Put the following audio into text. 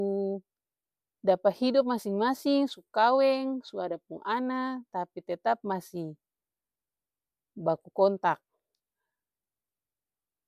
dapa hidop masing-masing su kaweng, su ada pung ana tapi tetap masi baku kontak